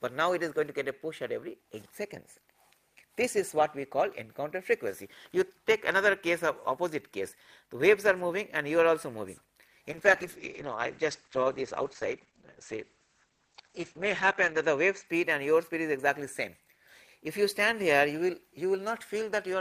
but now it is going to get a push at every 8 seconds this is what we call encounter frequency. You take another case of opposite case. The waves are moving and you are also moving. In fact, if you know, I just draw this outside, uh, say, it may happen that the wave speed and your speed is exactly same. If you stand here, you will you will not feel that you